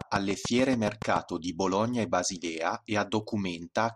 alle fiere-mercato di Bologna e Basilea e a documenta a